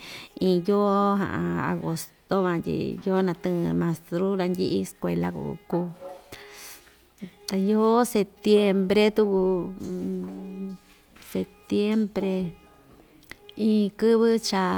iin yoo agosto van tyi yoo natɨɨn mastru randɨꞌɨ skuela kuu kuu, ta yoo septiembre tuku septiembre iin kɨvɨ cha